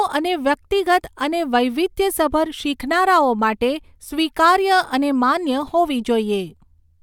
અને વ્યક્તિગત અને વૈવિધ્યસભર શીખનારાઓ માટે સ્વીકાર્ય અને માન્ય હોવી જોઈએ.